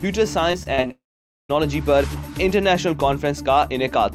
computer science and technology پر international conference کا انعقاد